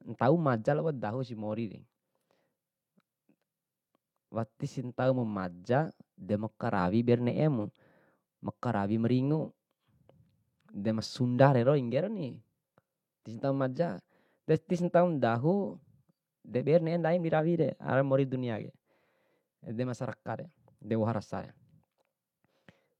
ntau maja labo dahu si morire, watisi ntaumu maja de makarawi ber ne'emu, makarawi maringu, de masunda rero inge ni, tisi ntau maja. Desi ntaumu dahu de ber ne'e ndai dirawike ara mori duniake, ede masyarakat, ede woha rasare.